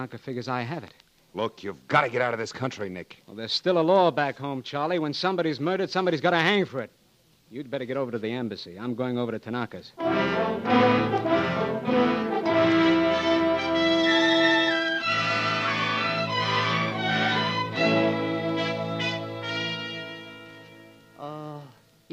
Tanaka figures I have it. Look, you've got to get out of this country, Nick. Well, there's still a law back home, Charlie. When somebody's murdered, somebody's got to hang for it. You'd better get over to the embassy. I'm going over to Tanaka's.